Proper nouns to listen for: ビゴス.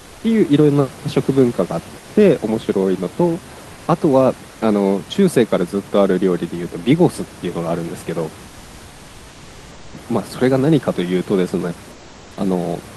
ていういろんな食文化があって面白いのと、あとはあの中世からずっとある料理でいうとビゴスっていうのがあるんですけど、まあそれが何かというとですね、あの、